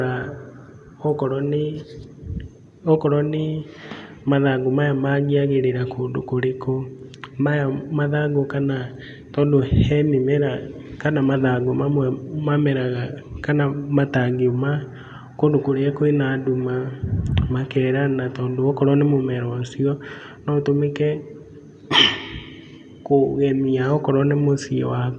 okorwo nĩ, okorwo nĩ mathangũ maya mangĩagĩrĩra kũndũ kũrĩkũ, maya mathangũ kana tondũ he mũmera, kana mathangũ mamwe mameraga kana matangĩũma kũndũ kũrĩa kwĩna nduma, makerana tondũ okorwo nĩ mũmera ũcio, no ũtũmĩke kũgemia okorwo nĩ mũciĩ waku,